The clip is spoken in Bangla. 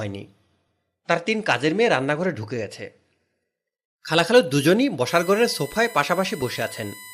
হয়নি তার তিন কাজের মেয়ে রান্নাঘরে ঢুকে গেছে খালাখালো দুজনই বসার ঘরের সোফায় পাশাপাশি বসে আছেন